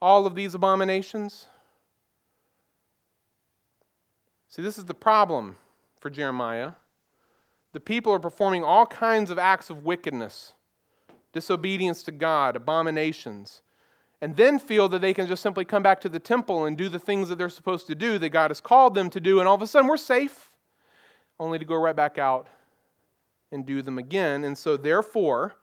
all of these abominations? See, this is the problem for Jeremiah, the people are performing all kinds of acts of wickedness, disobedience to God, abominations, and then feel that they can just simply come back to the temple and do the things that they're supposed to do that God has called them to do, and all of a sudden we're safe, only to go right back out and do them again. And so, therefore,